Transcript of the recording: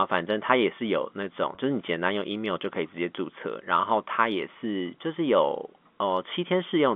后反正它也是有那种，就是你简单用 email 就可以直接注册，然后它也是就是有。哦，七天试用